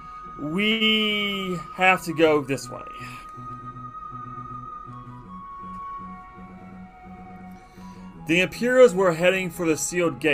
we have to go this way. The Imperials were heading for the sealed